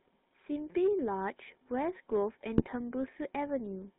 Simply Lodge West Grove and Tembusu Avenue